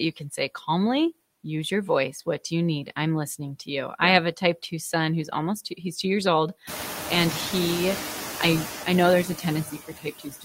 you can say calmly use your voice what do you need i'm listening to you yeah. i have a type 2 son who's almost two, he's two years old and he i i know there's a tendency for type 2s to whine